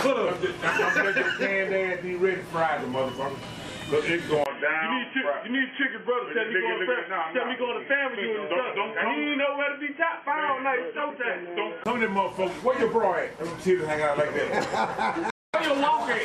I'm, i I'm, I'm, I'm, I'm, i Look, it's going down. You need, tri- right. you need trigger your brother. Tell me going to nah, tell nah. me going to family you and stuff. Don't come. He ain't nowhere to be top five all night. Showtime. Don't come to motherfucker. Where your bra at? Let me see hang out like that. Where your walk